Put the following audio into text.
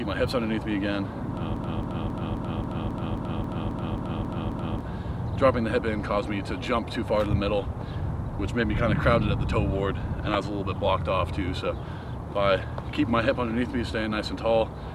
keep my hips underneath me again um, dropping the hip in caused me to jump too far to the middle, which made me kind of crowded at the toe board and I was a little bit blocked off too. So if I keep my hip underneath me, staying nice and tall,